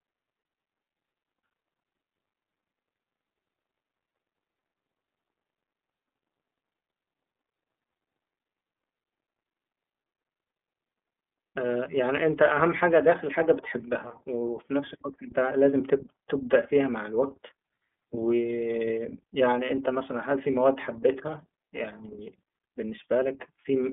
آه يعني انت اهم حاجة داخل حاجة بتحبها وفي نفس الوقت انت لازم تب- تبدع فيها مع الوقت ويعني انت مثلا هل في مواد حبيتها يعني بالنسبة لك في م-